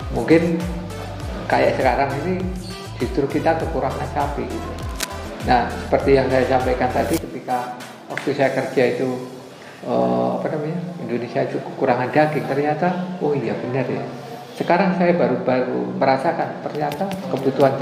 mungkin kayak sekarang ini justru kita kekurangan sapi gitu Nah, seperti yang saya sampaikan tadi ketika waktu saya kerja itu uh, apa namanya? Indonesia cukup kekurangan daging. Ternyata oh iya benar ya. Sekarang saya baru-baru merasakan ternyata kebutuhan